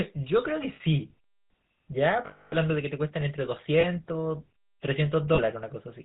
yo creo que sí, ¿ya? hablando de que te cuestan entre 200, 300 dólares, una cosa así.